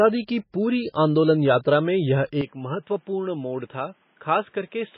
की पूरी आंदोलन यात्रा में यह एक महत्वपूर्ण मोड़ था, ख़ास करके